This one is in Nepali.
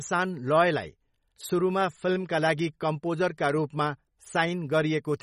एहसान लोयलाई सुरुमा फिल्मका लागि कम्पोजरका रूपमा साइन गरिएको